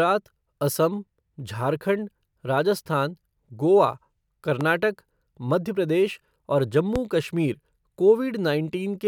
गुजरात, असम, झारखंड, राजस्थान, गोवा, कर्नाटक, मध्य प्रदेश और Jammu Kashmir Covid nineteen के